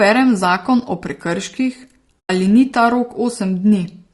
berem zakon o prekrških, ali ni ta rok osem dni?